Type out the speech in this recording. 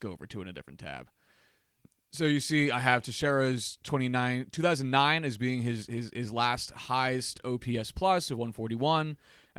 go over to in a different tab. So you see, I have Teixeira's 29, 2009 as being his, his, his last highest OPS plus of 141